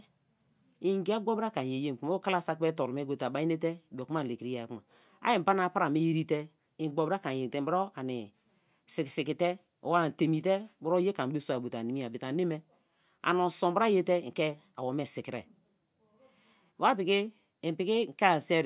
ngi a gboi bra ke ma ye yem kma o kala saki me toru gote a bai nete an le kri ya; a mbana bra me irie te, i gboi bra kei ye, mi bro a ni siki siki te, or a teime te ye ke bio sua ṁoto animina but a neme, ani osun bra ye te i ke awome sikri, wa piki, en piki ka sin-re